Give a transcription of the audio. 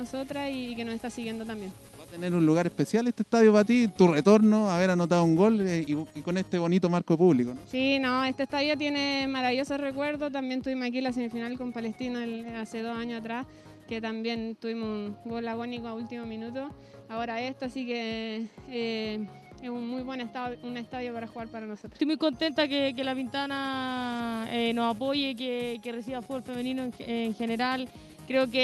nosotras y, que nos está siguiendo también. Va a tener un lugar especial este estadio para ti, tu retorno, haber anotado un gol eh, y, con este bonito marco público. Sí, no, este estadio tiene maravillosos recuerdos, también tuvimos aquí la semifinal con Palestina hace dos años atrás que también tuvimos un gol agónico a último minuto, ahora esto, así que eh, es un muy buen estadio, un estadio para jugar para nosotros. Estoy muy contenta que, La Pintana eh, nos apoye, que, que reciba fútbol femenino en, general. Creo